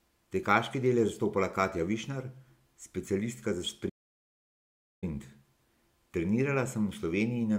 Tekaški del je zastopala Katja Višnar, specialistka za sprint: 'Trenirala sem v Sloveniji in na